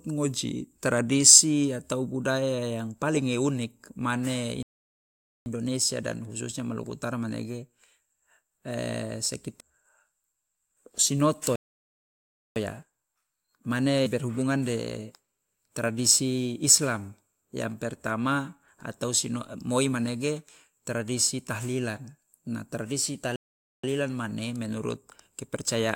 ngoji tradisi atau budaya yang paling i unik mane indonesia dan khususnya maluku utara manege sekitar sinoto ya, mane berhubungan de tradisi islam. Yang pertama atau si- moi manege tradisi tahlilan, nah tradisi tahlilan mane menurut kepercayaan